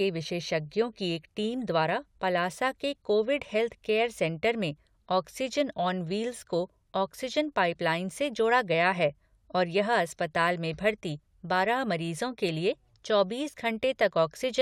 के विशेषज्ञों की एक टीम द्वारा पलासा के कोविड हेल्थ केयर सेंटर में ऑक्सीजन ऑन व्हील्स को ऑक्सीजन पाइपलाइन से जोड़ा गया है और यह अस्पताल में भर्ती बारह मरीजों के लिए चौबीस घंटे तक ऑक्सीजन